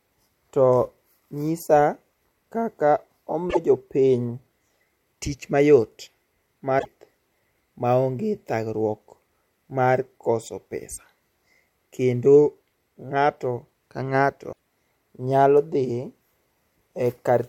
to, nyisa kaka omiyo jopiny tich mayot mar thieth maonge thagruok mar koso pesa. Kendo ng'ato ka ng'ato nyalo dhi e kar